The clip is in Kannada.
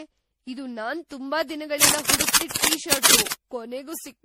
ಇದು ನಾನ್ ತುಂಬಾ ದಿನಗಳಿಂದ ಹುಡುಕ್ತಿದ್‌ ಟೀ-ಷರ್ಟು! ಕೊನೆಗೂ